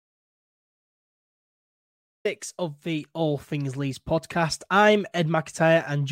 66 of the All Things Leeds podcast. I'm Ed McIntyre and